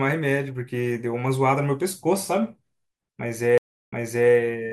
remédio, porque deu uma zoada no meu pescoço, sabe? Mas é.